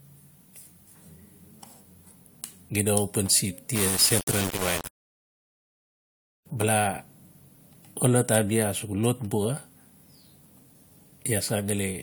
xida open seat tia sentral niu ailan. Bala xolot abia asuk lot buxa. Iaa sangali